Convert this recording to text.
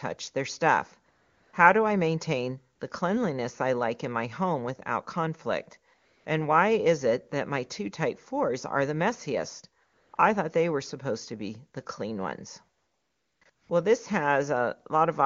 touch their stuff. How do I maintain the cleanliness I like in my home without conflict? And why is it that my two type fours are the messiest? I thought they were supposed to be the clean ones. Well, this has a lot of